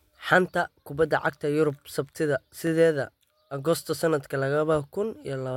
Xanta kubbada cagta Yurub Sabtida sideda Agosto sanadka laba kun iyo